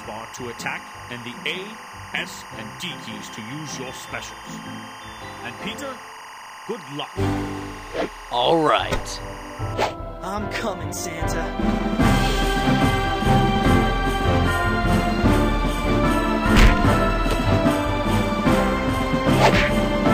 to attack and the A, S, and D keys to use your specials. And Peter, good luck. All right. I'm coming, Santa.